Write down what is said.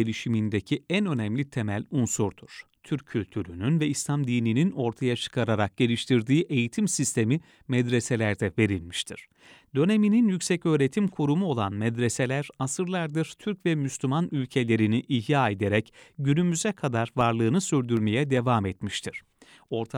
gelişimindeki en önemli temel unsurdur. Türk kültürünün ve İslam dininin ortaya çıkararak geliştirdiği eğitim sistemi medreselerde verilmiştir. Döneminin yüksek öğretim kurumu olan medreseler asırlardır Türk ve Müslüman ülkelerini ihya ederek günümüze kadar varlığını sürdürmeye devam etmiştir. Orta